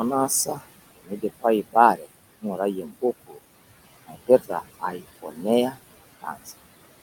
naasa teneidipayu baare, ngurai embuku naipirta aiponea kansa.